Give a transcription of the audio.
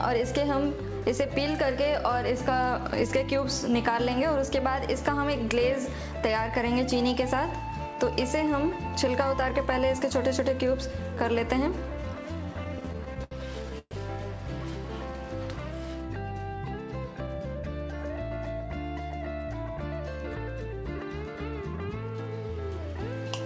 और इसके हम इसे पील करके और इसका इसके क्यूब्स निकाल लेंगे और उसके बाद इसका हम एक ग्लेज तैयार करेंगे चीनी के साथ तो इसे हम छिलका उतार के पहले इसके छोटे छोटे क्यूब्स कर लेते हैं